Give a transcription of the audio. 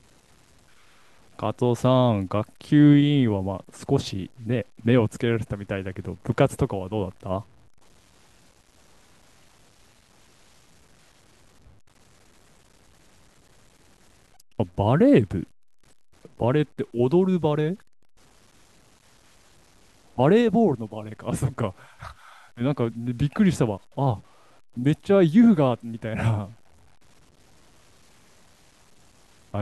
カツオさん、学級委員はまあ少しね、目をつけられてたみたいだけど、部活とかはどうだったあ、バレー部バレーって踊るバレーバレーボールのバレーか。あ、そっか。えなんか、ねびっくりしたわ。あ、めっちゃ優雅みたいな。は